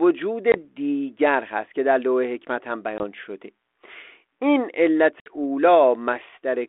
وجود دیگر هست که در لوح حکمت هم بیان شده این علت اولا مستر